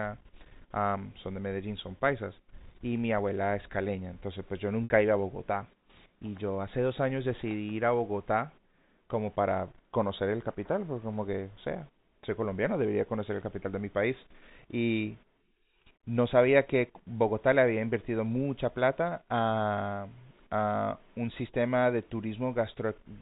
am, son de Medellín, son paisas. Y mi abuela es caleña. Entonces pues yo nunca iba a Bogotá. Y yo hace dos años decidí ir a Bogotá como para conocer el capital, porque como que, o sea, soy colombiano, debería conocer el capital de mi país. Y no sabía que Bogotá le había invertido mucha plata a, a un sistema de turismo gastro-